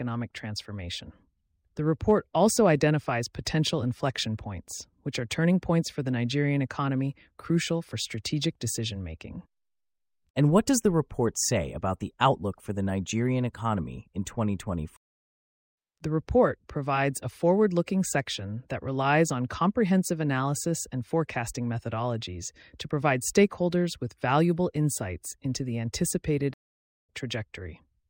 economic transformation. The report also identifies potential inflection points, which are turning points for the Nigerian economy crucial for strategic decision making. And what does the report say about the outlook for the Nigerian economy in 2024? The report provides a forward looking section that relies on comprehensive analysis and forecasting methodologies to provide stakeholders with valuable insights into the anticipated trajectory.